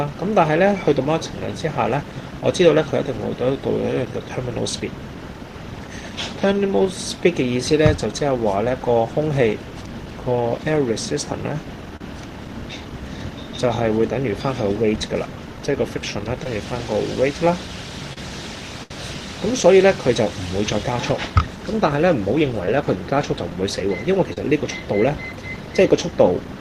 啦，咁但係咧去到某一層量之下咧，我知道咧佢一定會到到一樣叫 terminal speed。terminal speed 嘅意思咧就即係話咧個空氣個 air resistance 咧就係會等於翻佢 weight 噶啦，即係個 friction 咧等於翻個 weight 啦。咁所以咧佢就唔會再加速。咁但係咧唔好認為咧佢唔加速就唔會死喎，因為其實呢個速度咧即係個速度